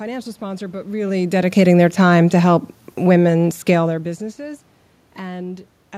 financial sponsor, but really dedicating their time to help women scale their businesses. And